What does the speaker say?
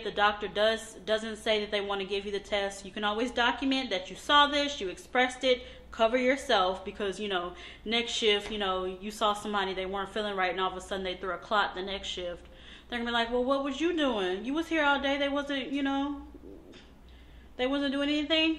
the doctor does doesn't say that they want to give you the test you can always document that you saw this you expressed it cover yourself because you know next shift you know you saw somebody they weren't feeling right and all of a sudden they threw a clot the next shift they're gonna be like, well, what was you doing? You was here all day. They wasn't, you know, they wasn't doing anything.